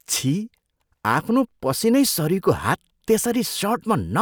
छिः। आफ्नो पसिनैसरिको हात त्यसरी सर्टमा